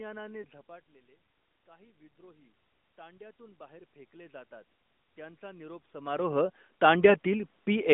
अज्ञानाने झपाटलेले काही विद्रोही तांड्यातून बाहेर फेकले जातात, त्यांचा निरोप समारोह तांड्यातील